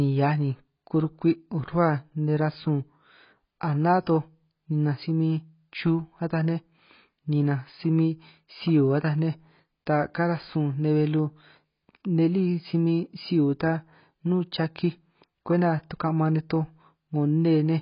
ni hiaj ni kurukwi' urruhua nej rasun a ná toj, ninanj si min chuj ataj nej ninanj si min siu ataj nej ta kara' sun nej belu nej lí si min siu ta, nnún chakij kwenta tuka'man nej toj 'ngo nne nej